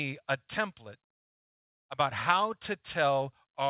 me a template about how to tell